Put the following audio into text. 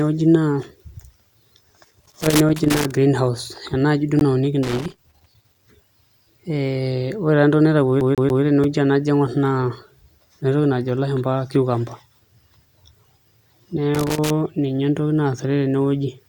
tenewuei naa ore enewueji naa greenhouse ena aji duo naunieki indaiki eeh naa ore entoki nagira abulu tenewueji tenajo aing'orr naa cucumber neeku ninye entoki naasitai tene wueji